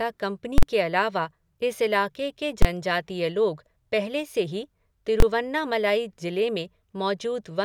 company के अलावा, इस इलाके के जनजातीय लोग पहले से ही तिरुवन्नामलाई जिले में मौजूद